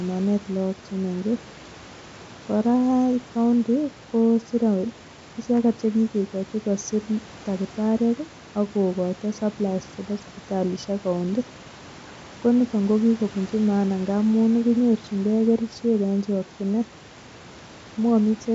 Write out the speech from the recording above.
somanet logok che mengech. Kora koundi ko icheget che kigochi kosir takitariek ak kogoito supply chebo sipitalishek koundi. Ko niton kogibunchi maana ngamun kinyorjinge kerichek en chokjinet. Momi chebo